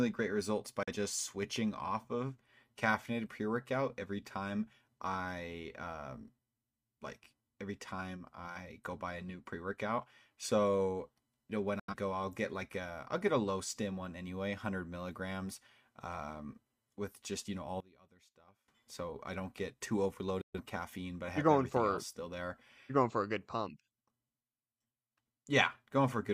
really great results by just switching off of caffeinated pre workout every time I, um, like every time I go buy a new pre workout. So, you know, when go, I'll get like a, I'll get a low stim one anyway, 100 milligrams, um, with just, you know, all the other stuff so I don't get too overloaded caffeine. But I you're going for still there. You're going for a good pump. Yeah, going for a good